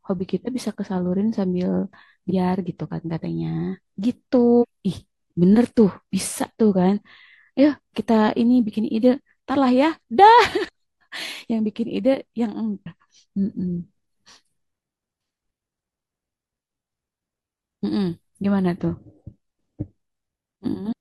hobi kita bisa kesalurin sambil dibayar gitu kan katanya. Gitu. Ih, bener tuh, bisa tuh kan. Ayo kita ini bikin ide. Ntar lah ya. Dah, yang bikin ide yang entar. Mm-mm. Mm-mm. Gimana tuh? Mm-mm.